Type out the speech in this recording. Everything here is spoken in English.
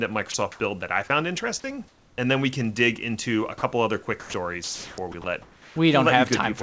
at Microsoft Build that I found interesting and then we can dig into a couple other quick stories before we let. We don't let have time people.